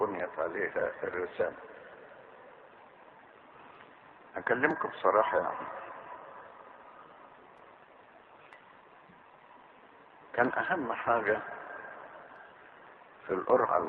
بنيت عليها الرسالة أكلمكم بصراحة يعني كان أهم حاجة في القرعة